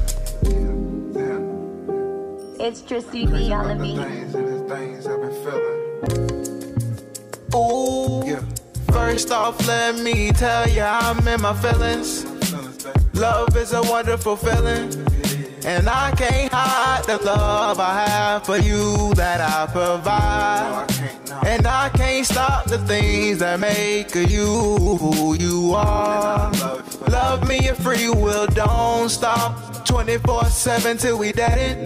it's CD, all me. Ooh, yeah. first off, let me tell ya I'm in my feelings. Love is a wonderful feeling. And I can't hide the love I have for you that I provide. And I can't stop the things that make you who you are. Love me a free will, don't stop. 24 7 till we dead